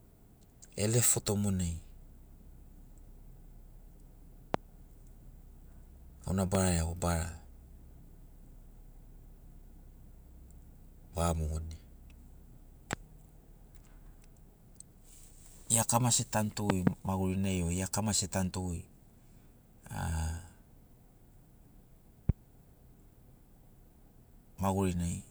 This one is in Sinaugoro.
elefoto monai auna bara iaḡo bara vaḡamoḡonia ḡia kamasi ḡetanutogoi maḡurinai o ḡia kamasi ḡetanutoḡoi a maḡurinai